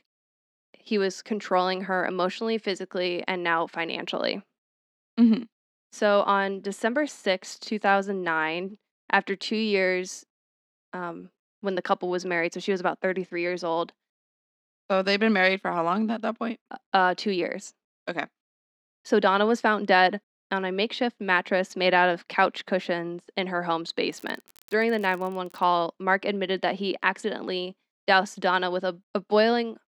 He was controlling her emotionally, physically, and now financially. Mm-hmm. So on December 6, 2009, after two years, um, when the couple was married, so she was about 33 years old. So they've been married for how long at that point? Uh, uh two years. Okay. So Donna was found dead on a makeshift mattress made out of couch cushions in her home's basement. During the 911 call, Mark admitted that he accidentally doused Donna with a, a boiling